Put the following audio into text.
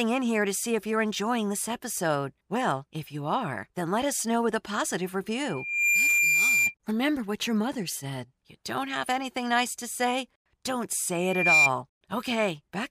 in here to see if you're enjoying this episode. Well, if you are, then let us know with a positive review. If not, remember what your mother said. You don't have anything nice to say? Don't say it at all. Okay, back